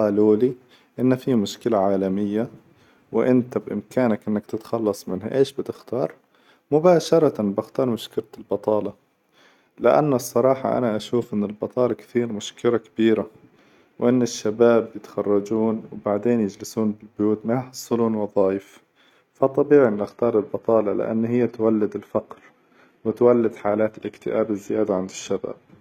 قالوا لي إن في مشكلة عالمية وإنت بإمكانك إنك تتخلص منها إيش بتختار؟ مباشرة باختار مشكلة البطالة لأن الصراحة أنا أشوف إن البطالة كثير مشكلة كبيرة، وإن الشباب يتخرجون وبعدين يجلسون بالبيوت وما يحصلون وظائف، فطبيعي اختار البطالة، لأن هي تولد الفقر وتولد حالات اكتئاب الزيادة عند الشباب.